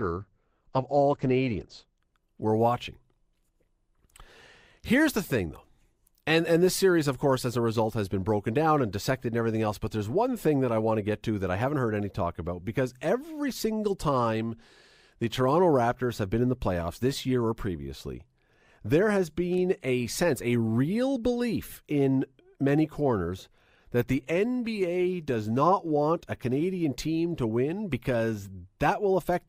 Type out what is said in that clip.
of all Canadians were watching. Here's the thing though. And and this series, of course, as a result, has been broken down and dissected and everything else. But there's one thing that I want to get to that I haven't heard any talk about because every single time the Toronto Raptors have been in the playoffs this year or previously, there has been a sense, a real belief in many corners that the NBA does not want a Canadian team to win because that will affect